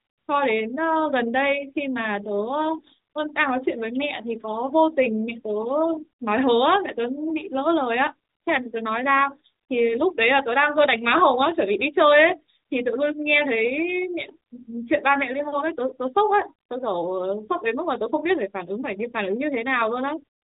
cho đến ờ, gần đây khi mà tớ vẫn đang nói chuyện với mẹ thì có vô tình mẹ tớ nói hớ á, mẹ tớ bị lỡ lời á thế là mẹ tớ nói ra thì lúc đấy là tớ đang vừa đánh má hồng á chuẩn bị đi chơi ấy thì tự dưng nghe thấy chuyện ba mẹ ly hôn ấy tớ, tớ sốc ấy tớ kiểu ờ, sốc đến mức mà tớ không biết phải phản ứng phải như phản ứng như thế nào luôn á